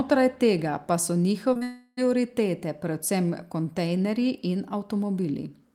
Znotraj tega pa so njihove prioritete predvsem kontejnerji in avtomobili.